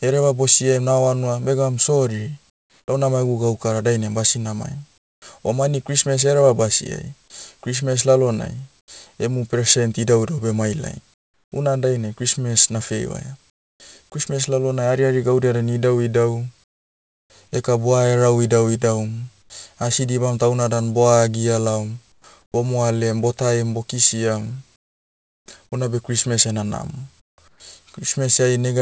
hereva bosiaim nao hanua begaom sori, launa mai egu gaukara dainai basina maim. O mani christmas hereva basiai, christmas lalonai, em u present idauidau bemailaim. Una dainai christmas na feivaiam. Christmas lalonai harihari gaudia dan idauidau, eka boa herau idauidaum, asi dibam tauna dan boa hagia laom, bomoalem botaim bokisiam, houna beh christmas ena namo. Christmas ai nega